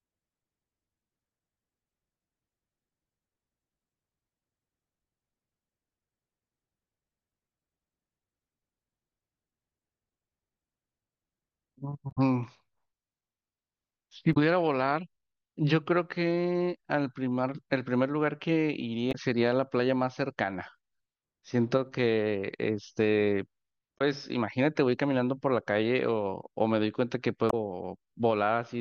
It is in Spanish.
Ujú. Si pudiera volar, yo creo que al primer, el primer lugar que iría sería la playa más cercana. Siento que, este, vez, imagínate, voy caminando por la calle o, o me doy cuenta que puedo volar así